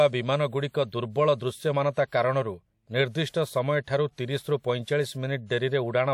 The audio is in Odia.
ବିମାନଗୁଡ଼ିକ ଦୁର୍ବଳ ଦୃଶ୍ୟମାନତା କାରଣରୁ ନିର୍ଦ୍ଦିଷ୍ଟ ସମୟଠାରୁ ତିରିଶ ରୁ ପଇଁଚାଳିଶ ମିନିଟ୍ ଡେରିରେ ଉଡ଼ାଣ